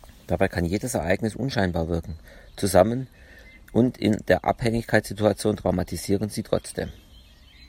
Dabei kann jedes Ereignis unscheinbar wirken, zusammen und in der Abhängigkeitssituation traumatisieren sie trotzdem.